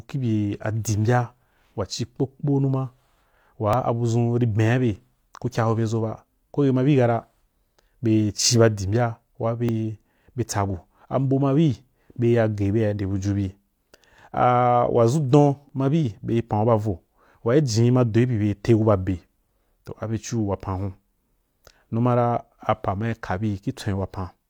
kih byen adi mbya wa ci kpokpo numa waa abudʒun ri ben’a be wa kyaho be ʒo ba, koj ke ma bi kata be ciba di mbya waa be tsabu ambo ma bii be ya geh be ya ri nde buju bi a a waʒu don ma bii be pan’u ba vo wogi jinni ma doì bī be tegu ba be abyecu wapan hun numara apa mai kabi kuh tswen wapan